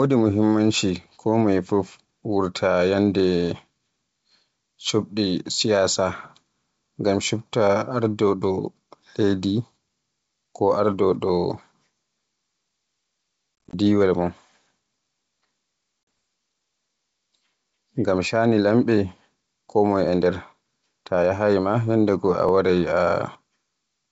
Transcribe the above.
wodi muhimmanci komoye fuf wurto ñyande cuɓɓɗi siyasa ngam cubbta ardoɗo leydi, ko ardoɗo diiwal mon, ngam shanu lamɓe komeye e nder taa yahaayi ma yanndegoo a a warta